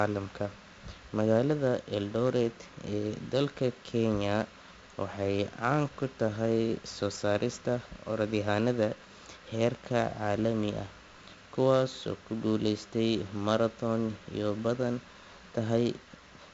magalaada eldoret ee dalka kenya waxee can kutahay sosarista orodyan,